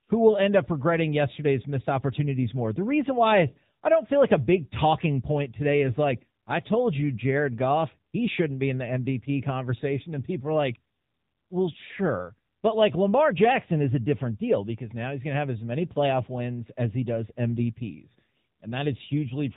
who will end up regretting yesterday's missed opportunities more. The reason why I don't feel like a big talking point today is like, I told you, Jared Goff, he shouldn't be in the MVP conversation. And people are like, well, sure. But like Lamar Jackson is a different deal because now he's going to have as many playoff wins as he does MVPs. And that is hugely